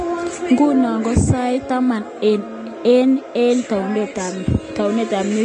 Nguno ko sait taman ak aeng eng taunitab New